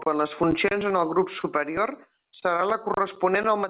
les funcions en el grup superior serà la corresponent al